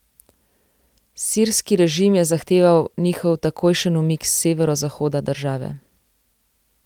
Sirski režim je zahteval njihov takojšen umik s severozahoda države.